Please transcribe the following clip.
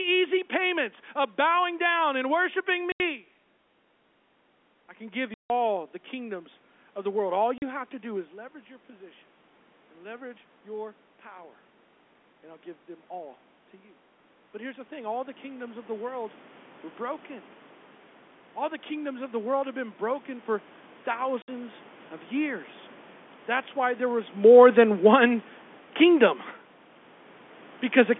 easy payments of bowing down and worshiping me, I can give all the kingdoms of the world. All you have to do is leverage your position and leverage your power and I'll give them all to you. But here's the thing all the kingdoms of the world were broken. All the kingdoms of the world have been broken for thousands of years. That's why there was more than one kingdom, because a